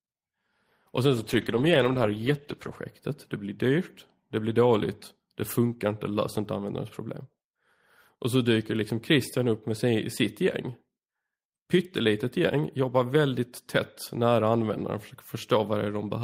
Och sen så trycker de igenom det här jätteprojektet. Det blir dyrt, det blir dåligt, det funkar inte, det löser inte användarens problem. Och så dyker liksom Christian upp med sitt gäng pyttelitet gäng jobbar väldigt tätt nära användaren, försöker förstå vad det är de